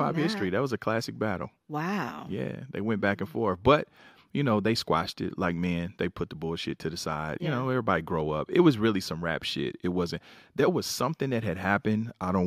hop history. That was a classic battle. Wow. Yeah, they went back and forth, but you know, they squashed it like men. They put the bullshit to the side. Yeah. You know, everybody grow up. It was really some rap shit. It wasn't. There was something that had happened. I don't